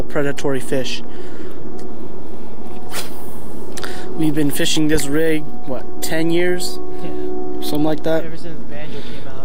predatory fish. We've been fishing this rig, what, 10 years? Yeah. Something like that? Ever since Banjo came out.